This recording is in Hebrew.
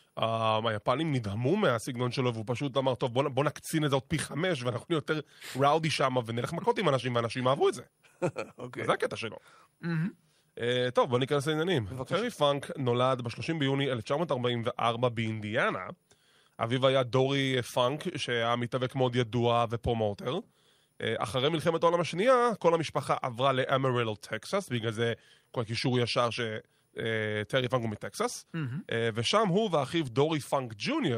Uh, היפנים נדהמו מהסגנון שלו, והוא פשוט אמר, טוב, בוא, בוא נקצין את זה עוד פי חמש, ואנחנו נהיה יותר ראודי שם, ונלך מכות עם אנשים, ואנשים אהבו את זה. אוקיי. זה הקטע שלו. אה, טוב, בוא ניכנס לעניינים. בבקשה. טרי פאנק נולד ב-30 ביוני 1944 באינדיאנה. אביו היה דורי פאנק, שהיה מתאבק מאוד ידוע ופרומוטר. אה, אחרי מלחמת העולם השנייה, כל המשפחה עברה לאמרילו, טקסס, בגלל זה כל הקישור ישר שטרי אה, פאנק הוא מטקסס. ושם הוא ואחיו דורי פאנק ג'וניור